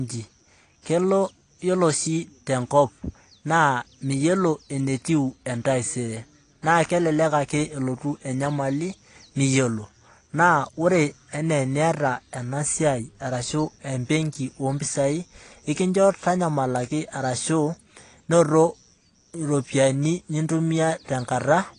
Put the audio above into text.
ino amu keeta mbaa naapulusunyie na idim aitau aitumia ina kata egoloto. Na idim si airagie pee itumia nkera inonok te nkaraki ekisuma enye, neaku enamaana oooleng.